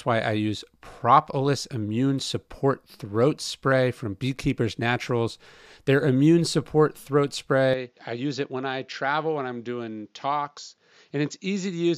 why I use Propolis Immune Support Throat Spray from Beekeepers Naturals. Their immune support throat spray, I use it when I travel, when I'm doing talks, and it's easy to use.